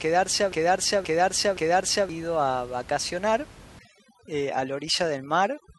ido a vacacionar, eh, a la orilla del mar.